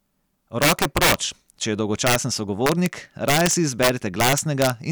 Roke proč, če je dolgočasen sogovornik, raje si izberite glasnega